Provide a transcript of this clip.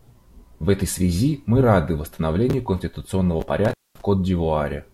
В этой связи мы рады восстановлению конституционного порядка Котд'Ивуаре.